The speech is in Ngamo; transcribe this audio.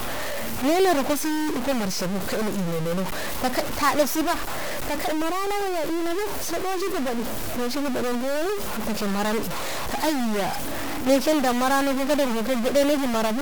ne'e ne roka si iko marshe bu kai na ina lolo ta kai taɗa si ba ta kai marano wonse a ina bu kaba ɗoshi ki baɗi ɗoshi ki baɗi indino me in teke marai. e ta aiya ne'e inda mara no kada ngo ke gyaɗo no ki mara bu